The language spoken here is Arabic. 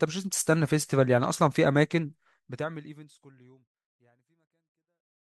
مش لازم تستنى فيستيفال يعني اصلا في اماكن بتعمل ايفنتس كل يوم يعني في مكان كده